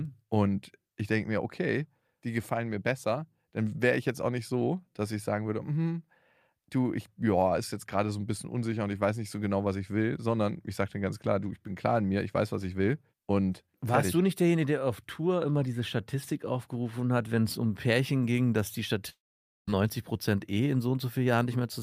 und ich denke mir, okay, die gefallen mir besser, dann wäre ich jetzt auch nicht so, dass ich sagen würde, mhm, du, ich, ja, ist jetzt gerade so ein bisschen unsicher und ich weiß nicht so genau, was ich will, sondern ich sage dann ganz klar, du, ich bin klar in mir, ich weiß, was ich will. Und warst fertig. du nicht derjenige, der auf Tour immer diese Statistik aufgerufen hat, wenn es um Pärchen ging, dass die statistisch 90 Prozent eh in so und so vielen Jahren nicht mehr